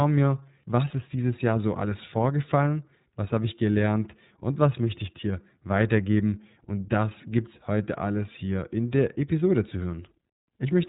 mir, was ist dieses Jahr so alles vorgefallen, was habe ich gelernt und was möchte ich dir weitergeben. Und das gibt es heute alles hier in der Episode zu hören. Ich möchte